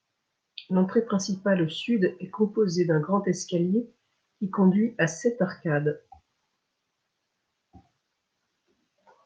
L’entrée principale au sud est composée d'un grand escalier qui conduit à sept arcades.